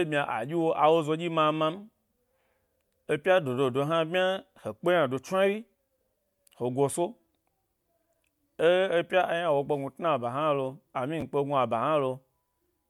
bmya dodo hna bmya he kpe ynad chnwawyi he goso ẻ epya ynawo kpe tnaba hna lo i mean kpe gnuaba hnalo,